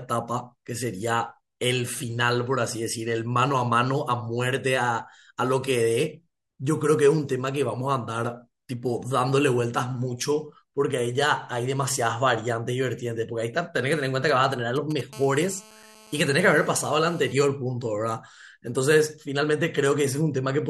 etapa, que sería el final, por así decir, el mano a mano, a muerte, a, a lo que dé, yo creo que es un tema que vamos a andar tipo dándole vueltas mucho, porque ahí ya hay demasiadas variantes y vertientes, porque ahí está, tenés que tener en cuenta que vas a tener a los mejores y que tenés que haber pasado al anterior punto, ¿verdad? Entonces, finalmente creo que ese es un tema que